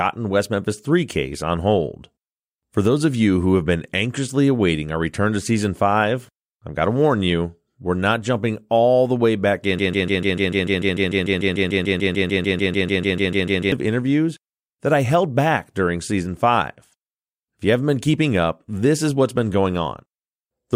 forgotten West Memphis 3 case on hold. For those of you who have been anxiously awaiting our return to Season 5, I've got to warn you, we're not jumping all the way back in interviews that I held back during Season 5. If you haven't been keeping up, this is what's been going on.